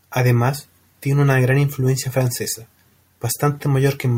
Además, tiene una gran influencia francesa, bastante mayor que en